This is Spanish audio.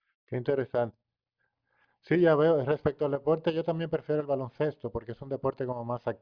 qué interesante. Sí, ya veo. Respecto al deporte, yo también prefiero el baloncesto porque es un deporte como más